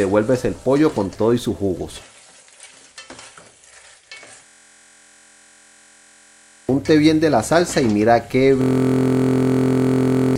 devuelves el pollo con todo y sus jugos. unte bien de la salsa y mira qué